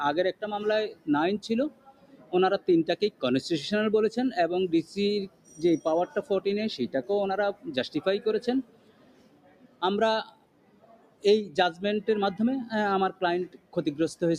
আগের একটা মামলায় নাইন ছিল ওনারা তিনটাকেই কনস্টিটিউশনাল বলেছেন এবং ডিসির যে পাওয়ারটা ফোরটিনে সেটাকেও ওনারা জাস্টিফাই করেছেন আমরা এই জাজমেন্টের মাধ্যমে আমার ক্লায়েন্ট ক্ষতিগ্রস্ত হয়েছে